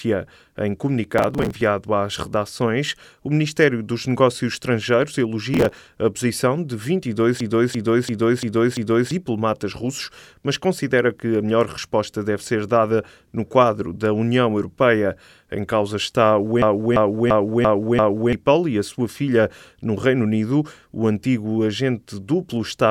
Em comunicado enviado às redações, o Ministério dos Negócios Estrangeiros elogia a posição de 22 diplomatas russos, mas considera que a melhor resposta deve ser dada no quadro da União Europeia. Em causa está o Skripal e a sua filha no Reino Unido. O antigo agente duplo estava